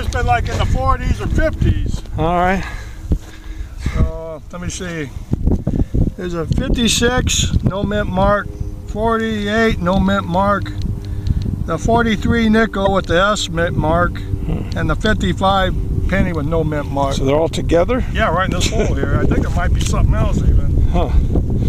been like in the 40s or 50s. All right. So let me see. There's a 56, no mint mark, 48 no mint mark, the 43 nickel with the S mint mark, hmm. and the 55 penny with no mint mark. So they're all together? Yeah, right in this hole here. I think it might be something else even. Huh.